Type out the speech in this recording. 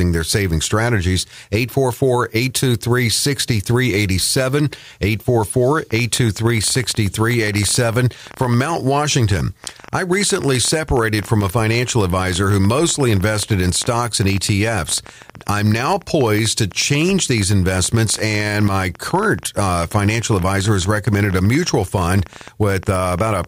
their saving strategies, 844 823 6387, 844 823 6387 from Mount Washington. I recently separated from a financial advisor who mostly invested in stocks and ETFs. I'm now poised to change these investments, and my current uh, financial advisor has recommended a mutual fund with uh, about a